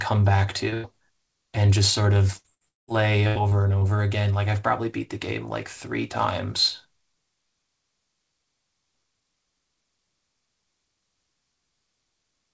come back to and just sort of play over and over again. Like I've probably beat the game like three times.